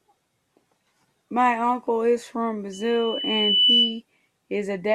My uncle is from Brazil and he is a data